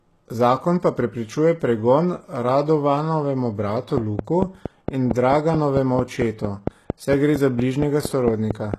Zakon pa preprečuje pregon Radovanovemu bratu Luku in Draganovemu očetu, saj gre za bližnjega sorodnika.